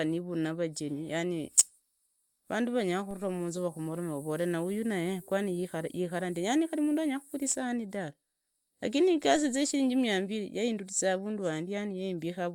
uri navejeni, vandu vanyala khuvila munaa kakhunzorome vavore khari uyu naye ikhara ndi yani mundu anyala khugara isabuni tawe, lakini igasi za ya shiringi miambili yandurizaavandu